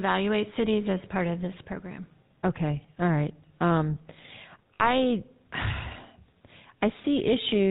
evaluate cities as part of this program. Okay. All right. Um, I. I see issues